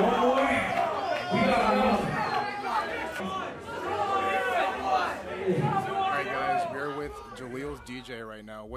One more. We got enough. All right, guys, we're with Jeleel's DJ right now. What's